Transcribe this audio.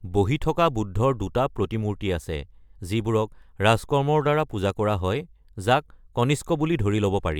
বহি থকা বুদ্ধৰ দুটা প্ৰতিমূৰ্তি আছে, যিবোৰক ৰাজকৰ্মৰ দ্বাৰা পূজা কৰা হয়, যাক কনিষ্ক বুলি ধৰি ল’ব পাৰি।